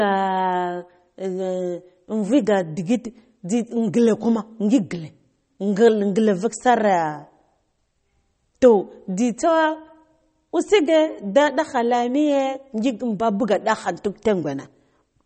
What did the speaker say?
in viga digit zhi nghile kuma ngik nghile nghile vuksare toh zhitsa usuge da dakha lamiye ngik babuga dakha intuk tengwana